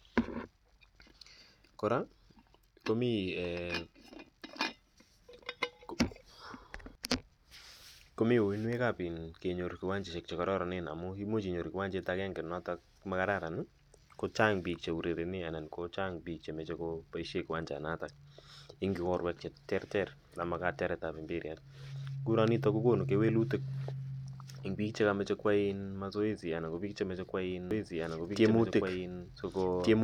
Kora komi uinwek ap kenyor kiwancheshek che kararanen amu imuch inyoru kiwanchet agenge notok ne makararan ko chang' piik che urerene anan ko chang' piik che mache kopaishe kiwanchanotok en orwek che terter ama katiaret ap mpiret. Nguno nitok ko konu kewelitik eng' piik che kamache koyai mazoezi anan ko piik che mache koyai tiemutik .